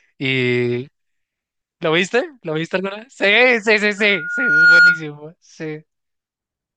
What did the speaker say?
y... ¿Lo viste? ¿Lo viste alguna vez? Sí, sí, sí, sí, sí, eso es buenísimo. Sí,